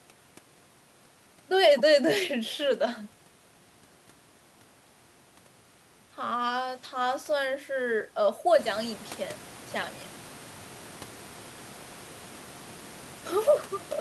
对对对，是的。它它算是呃获奖影片下面，